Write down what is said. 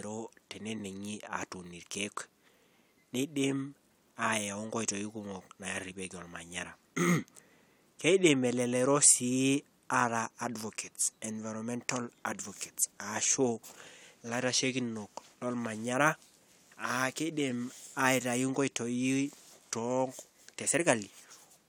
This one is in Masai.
teneningi aatoni irkiek, neidim aayau inkoitoi kumok naaripieki olmanyara. Keidim elelero sii ataa advocates, environmental advocates ashu ilaitashekinok lolmanyara aakeidim aitayu inkoitoi too, te sirkali